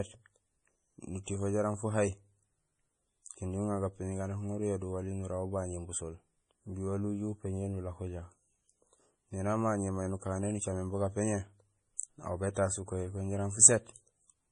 nutifo jaraam fuhay kinding uŋa gapéñé gagu nak uŋaar uyáh do wali miin uraaw ubañéén busool imbi ali uju upéñé nulako jaak. Néni amañéén may nukané nucaméén bugapéñé, aw bétaas fukowi kun jaraam fuséét,